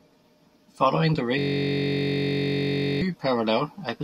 Following the two parallel